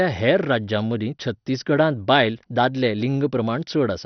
हेर राज्यांमदीं छत्तीसगडांत बायल, दादले लिंग प्रमाण चड आसा.